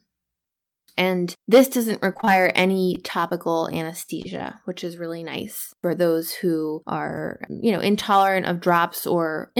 And this doesn't require any topical anesthesia, which is really nice for those who are, you know, intolerant of drops or